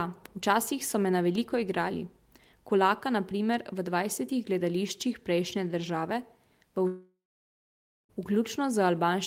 včasih so me na veliko igrali, Kulaka na primer v dvajsetih gledališčih prejšnje države, v vključno z albanščino